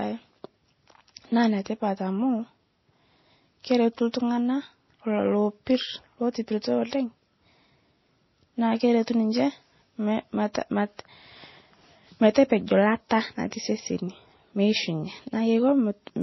bae naa enetipat amuu keretu iltung'ana lelo oopir lootopirito oleng' naa keretu ninche mete metepejo ilata natii iseseni meishunye naaah keiko